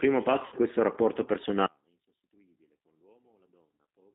primo passo questo rapporto personale insostituibile con l'uomo o la donna poveri